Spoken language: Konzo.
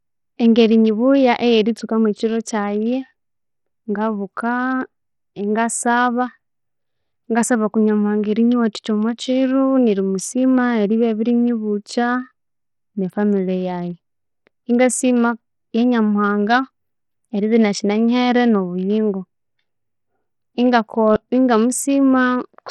Engeri nyibuya eyeritsukamu ekiro kyaghe ngabuka ingasaba ngasaba okwa nyamuhanga erinyiwathikya okwa kiro nerimusima eribya abinyibukya ne famiy yaghe, ingasima ya nyamuhanga, eribya inakinanyihere no buyingo, ingako ingamusima